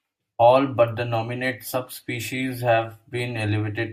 All but the nominate subspecies have been elevated